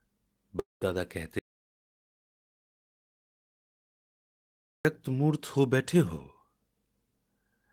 बापदादा कहते अव्यक्त मूर्त हो बैठे हो